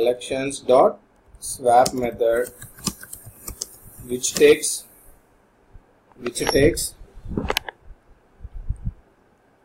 collections dot swap method which takes which takes